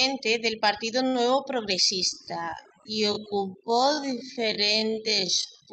del Partido Nuevo Progresista y ocupó diferentes